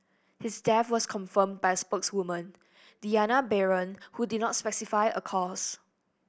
his death was confirmed by a spokeswoman Diana Baron who did not specify a cause